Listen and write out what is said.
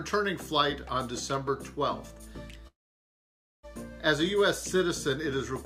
returning flight on December 12th. As a U.S. citizen, it is